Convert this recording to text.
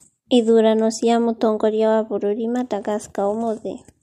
ithurano cia mũtongoria wa bũrũri madagascar ũmũthi